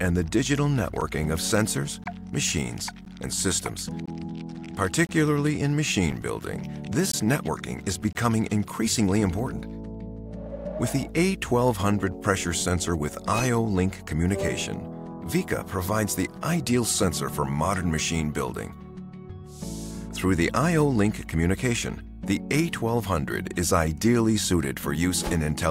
and the digital networking of sensors, machines, and systems. Particularly in machine building, this networking is becoming increasingly important. With the A1200 pressure sensor with IO-Link communication, WIKA provides the ideal sensor for modern machine building through the IO-Link communication, the A1200 is ideally suited for use in